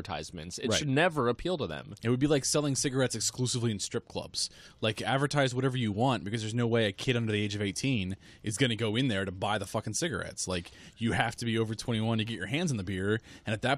advertisements. It right. should never appeal to them. It would be like selling cigarettes exclusively in strip clubs. Like advertise whatever you want because there's no way a kid under the age of 18 is going to go in there to buy the fucking cigarettes. Like you have to be over 21 to get your hands on the beer, and at that